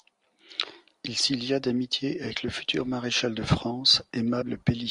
Il s'y lia d'amitié avec le futur maréchal de France Aimable